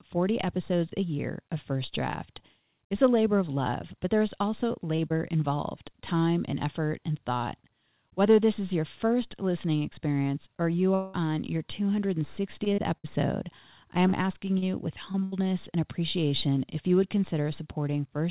40 episodes a year of First Draft. It's a labor of love, but there is also labor involved time and effort and thought. Whether this is your first listening experience or you on your 260th episode, I am asking you with humbleness and appreciation if you would consider supporting First